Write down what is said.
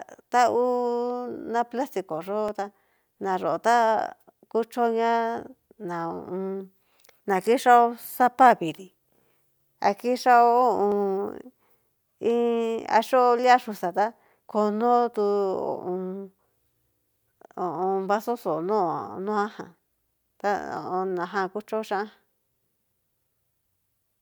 ta ngu na plastiko yó tá nayó ta kuchoña na hu u un. na kixhaó sapa vidii há kixhaó ho o o. iin a xhio lia yuxa tá kono tu ho o on. ho o on. vaso xó no noajan, ta ho o on. najan kuchó chian jan.